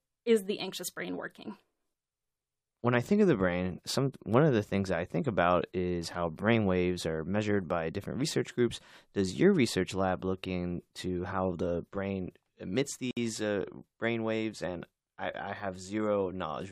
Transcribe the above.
is the anxious brain working when I think of the brain, some one of the things I think about is how brain waves are measured by different research groups. Does your research lab look into how the brain emits these uh, brain waves? And I, I have zero knowledge